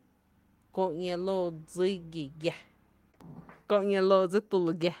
Kö ‘ña lóó dsi gi giá Kö ´ña loo dsi tu lu giⱥ.